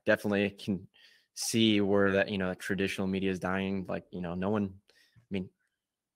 definitely can see where that you know traditional media is dying. Like you know no one